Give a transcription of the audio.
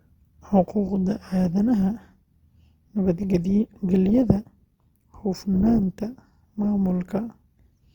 xuquuqda aadanaha, nabadgelyada, hufnaanta maamulka,